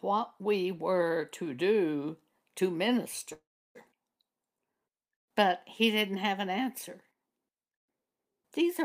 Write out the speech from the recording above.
what we were to do to minister, but he didn't have an answer. These are